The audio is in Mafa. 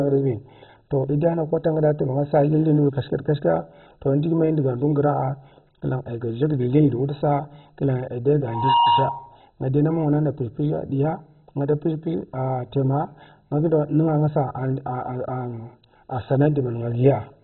gida zbi toh è dè na kwata tva ngasa è gi zlinwi kashkat kashka toh n'ndgag mai ndga ndun gra'a klèn ai ga jakd zlèn zlèwèd sa, klèng a dèga zlin mpzè'a, è dè na mongwana na pzèpzè diya, mpzè pzè tèma nga ngasa sana dima nga giya.